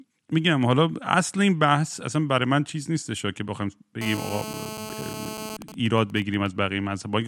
میگم حالا اصل این بحث اصلا برای من چیز نیستش که بخوایم بگیم آقا ایراد بگیریم از بقیه مذهب با